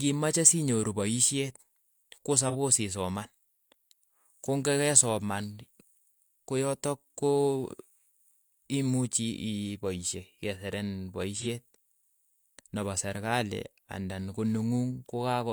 kimache inyouru paisheet ko sapos isoman, ko ng'e ke soman koyotok ko imuchi iipaishe, kesirin paishet nepo serikali andan ko neng'ung ko kako